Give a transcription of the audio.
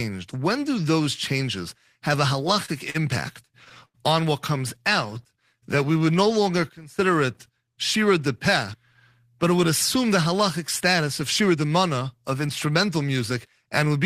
changed. When do those changes have a halachic impact on what comes out that we would no longer consider it shira de peh, but it would assume the halachic status of shira demana, of instrumental music, and would be